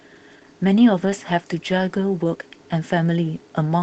many of us have to juggle work and family among